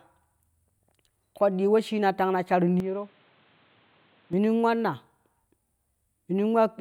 koddi ye weshina tanga shar niyoro minin wannan minin wa